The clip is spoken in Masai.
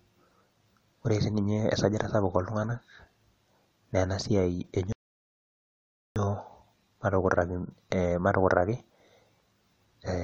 ore sii ninye esajata sapuk ooltunganak naa ena siai ejo matukiraki